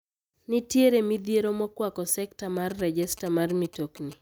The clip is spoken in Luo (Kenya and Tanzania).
Nitiere midhiero makwako sekta mar rejesta mar mitokni.